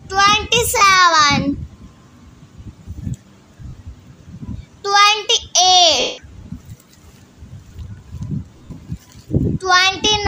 twenty-seven, twenty-eight, twenty-nine. 24 25 26 27 28 29